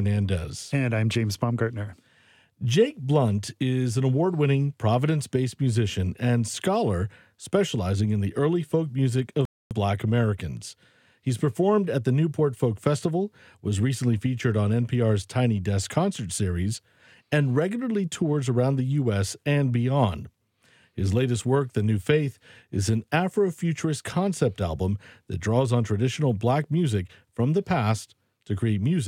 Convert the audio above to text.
Hernandez. And I'm James Baumgartner. Jake Blount is an award winning Providence based musician and scholar specializing in the early folk music of Black Americans. He's performed at the Newport Folk Festival, was recently featured on NPR's Tiny Desk concert series, and regularly tours around the U.S. and beyond. His latest work, The New Faith, is an Afrofuturist concept album that draws on traditional black music from the past to create music